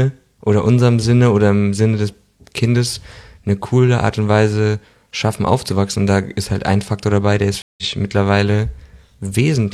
oder unserem Sinne oder im Sinne des Kindes eine coole Art und Weise schaffen aufzuwachsen. Und da ist halt ein Faktor dabei, der ist für mich mittlerweile wesentlich,